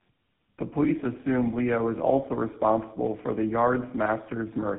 The police assume Leo is also responsible for the yard master's